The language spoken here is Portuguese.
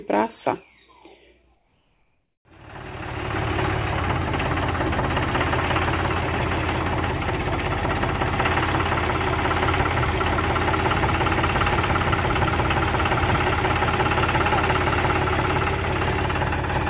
para assar.